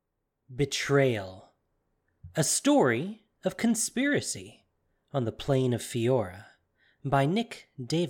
Betrayal A Story of Conspiracy on the Plain of Fiora by Nick